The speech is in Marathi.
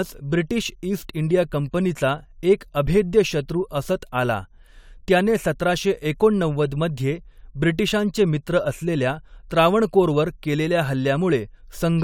ब्रिटीश ईस्ट इंडिया कंपनीचा एक अभेद्य शत्रू असत आला, त्याने सतराशे एकोणनव्वद मध्ये ब्रिटीशांचे मित्र असलेल्या त्रावणकोरवर केलेल्या हल्ल्यामुळे